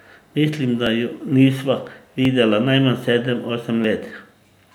Mislim, da ju nisva videla najmanj sedem, osem let.